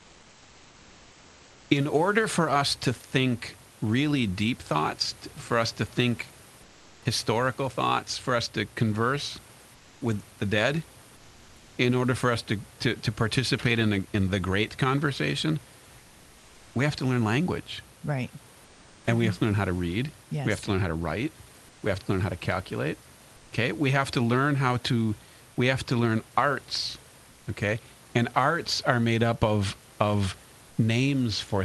in order for us to think really deep thoughts for us to think historical thoughts for us to converse with the dead in order for us to to, to participate in a, in the great conversation we have to learn language right and we have mm-hmm. to learn how to read yes. we have to learn how to write we have to learn how to calculate. Okay. We have to learn how to, we have to learn arts. Okay. And arts are made up of, of names for